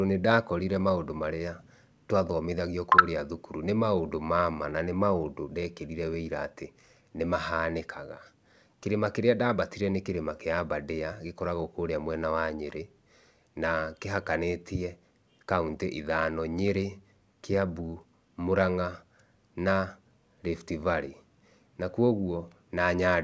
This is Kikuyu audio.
nĩ ndakorire maũndũ marĩa twathomithagio kũrĩa thukuru. Nĩ maũndũ ma ma na nĩ maũndũ ndekĩrire ũira atĩ nĩ mahanĩkaga. Kĩrĩma kĩrĩa ndambatire nĩ kĩrĩma kĩa Aberdare gĩkoragwo kũrĩa mwena wa Nyĩrĩ na kĩhakanĩtie kauntĩ ithano; Nyĩrĩ, Kiambu, Mũranga na Rift Valley na kwoguo na